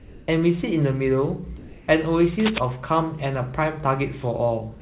and we sit in the middle an oasis of calm and a prime target for all